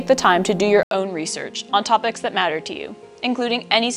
the time to do your own research on topics that matter to you, including any